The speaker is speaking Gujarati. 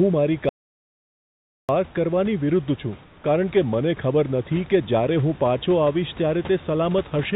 હું મારી પાર્ક કરવાની વિરુદ્ધ છું કારણ કે મને ખબર નથી કે જ્યારે હું પાછો આવીશ ત્યારે તે સલામત હશે